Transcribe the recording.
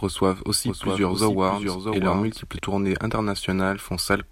reçoivent aussi plusieurs awards et leurs multiples tournées internationales font salle